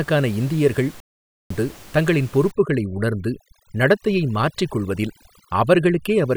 இந்தியர்கள் கொண்டு, தங்களின் பொறுப்புகளை உணர்ந்து, நடத்தையை மாற்றிக் கொள்வதில் அவர்களுக்கே